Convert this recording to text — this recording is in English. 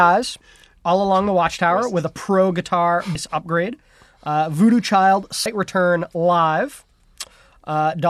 Eyes, all along the Watchtower with a pro guitar bass upgrade, uh, Voodoo Child, Slight Return live, uh, Dolly